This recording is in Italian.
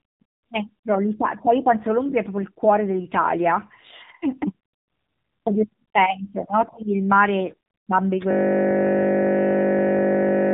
eh, però l'Ita- cioè, io penso l'Umbria è proprio il cuore dell'Italia, proprio il centro, no? Quindi il mare da ambedue